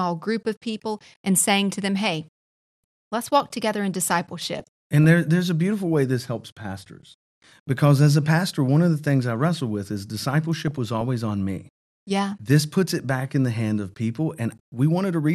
group of people and saying to them, hey, let's walk together in discipleship. And there, there's a beautiful way this helps pastors because as a pastor, one of the things I wrestle with is discipleship was always on me. Yeah. This puts it back in the hand of people, and we wanted a